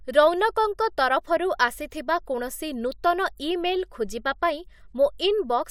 ରୋୖନକଙ୍କ ତରଫରୁ ଆସିଥିବା କୌଣସି ନୂତନ ଇମେଲ୍‌ ଖୋଜିବା ପାଇଁ ମୋ' ଇନବକ୍ସ